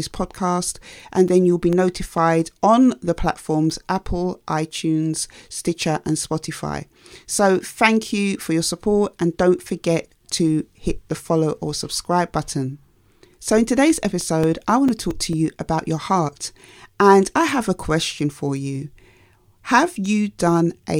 this podcast, and then you'll be notified on the platforms Apple, iTunes, Stitcher, and Spotify. So thank you for your support, and don't forget to hit the follow or subscribe button. So, in today's episode, I want to talk to you about your heart, and I have a question for you. Have you done a